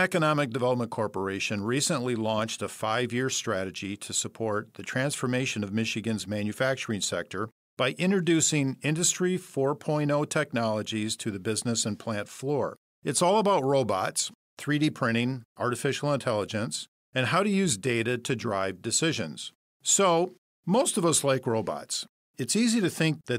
Economic Development Corporation recently launched a five year strategy to support the transformation of Michigan's manufacturing sector by introducing Industry 4.0 technologies to the business and plant floor. It's all about robots, 3D printing, artificial intelligence, and how to use data to drive decisions. So, most of us like robots. It's easy to think that